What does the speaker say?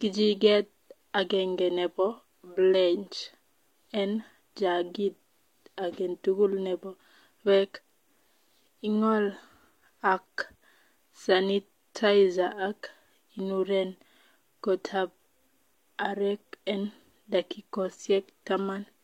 kijiget agenge nebo bleach en jagit age tugul nebo beek. ing'ol ak sanitizer ak inuren kotab areek en dakikosiek taman.